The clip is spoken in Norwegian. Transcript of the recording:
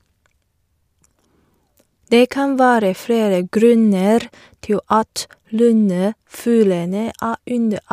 - Det kan være flere grunner til at lundefuglene er